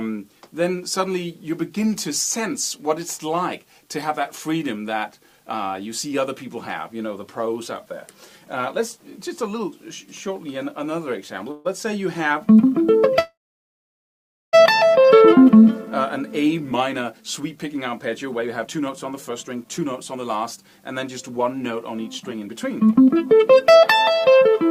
then suddenly you begin to sense what it's like to have that freedom that uh, you see other people have, you know, the pros out there. Uh, let's just a little sh shortly an another example. Let's say you have uh, an A minor sweep picking arpeggio where you have two notes on the first string, two notes on the last, and then just one note on each string in between.